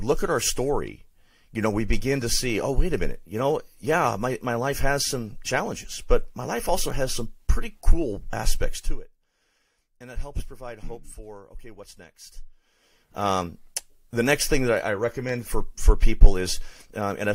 look at our story, you know, we begin to see, oh, wait a minute, you know, yeah, my, my life has some challenges, but my life also has some pretty cool aspects to it. And it helps provide hope for, okay, what's next? Um, the next thing that I, I, recommend for, for people is, um, and I